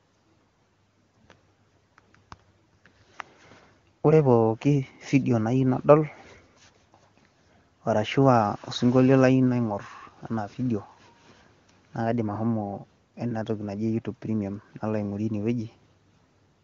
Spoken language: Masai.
ore pooki video nayieu naadol ashu osingolio layieu naing'or enaa video naa kaidim ashomo enatoki naji you tube premium,